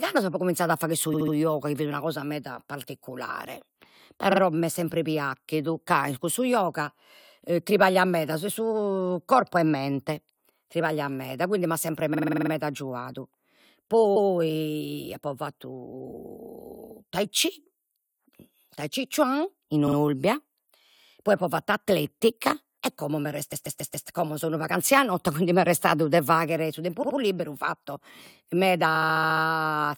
bindigh'annos apo cominzadu a fagher su yoga chi fit una cosa meda particulare però m'est sempre piachidu ca in cussu yoga tripagliat meda sia su corpo e mente, tripagliat meda, quindi m'at sempre meda aggiuadu, poi apo fattu Tai chi chuan in Olbia, poi apo fattu atletica e como m'est como so unu pagu anzianotta, quindi m'est restadu de faghere, su tempus liberu fatto meda